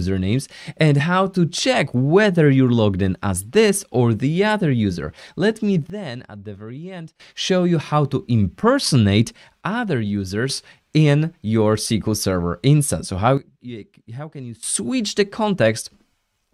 usernames and how to check whether you're logged in as this or the other user. Let me then, at the very end, show you how to impersonate other users in your SQL Server instance. So how, how can you switch the context